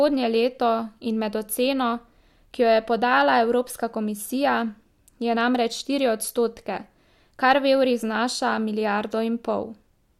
prihodnje leto in med oceno, ki jo je podala Evropska komisija, je namreč štiri odstotke, kar v evrih znaša milijardo in pol.